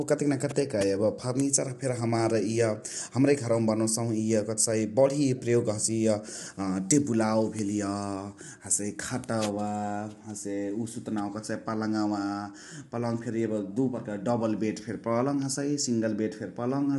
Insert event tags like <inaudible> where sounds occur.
कतेक न <noise> कतेक एब फर्निचर फेरी हमार इअ हमरे घरवा मा बनोसहु इअ कथसाइ बण्ही प्रयोग हसिय इअ टेबुलावा भेलिय । हसे खटवा <noise> हसे उ सुतनावा कथसाइ पलङावा । पलङ फेरी एब दुइ प्रकारक डबल बेड फेर पलङ हसइ, सिङ्ले बेड फेरी पलङ